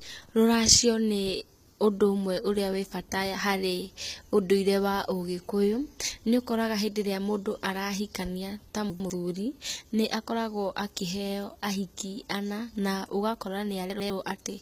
Rũracio nĩ ũndũ ũmwe ũrĩa wĩ bata harĩ ũndũire wa ũgikuyu. Nĩ ũkoraga hĩndĩ ĩrĩa mũndũ arahikania ta mũthuri nĩ akoragwo akĩheo ahiki ana na ũgakora nĩarerwo atĩ